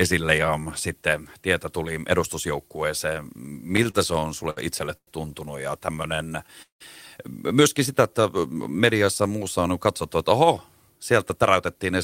esille ja sitten tietä tuli edustusjoukkueeseen. Miltä se on sulle itselle tuntunut ja tämmöinen, myöskin sitä, että mediassa muussa on katsottu, että oho, sieltä täräytettiin